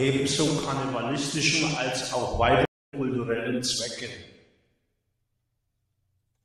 ebenso karnevalistischen, als auch weiteren kulturellen Zwecken.